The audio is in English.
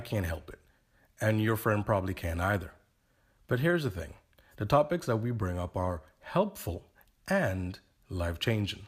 can't help it. And your friend probably can't either. But here's the thing the topics that we bring up are helpful and life changing.